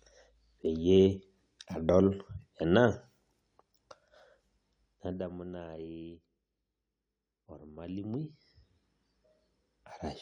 peyie adol ena, nadamu naai ormwalimui arashu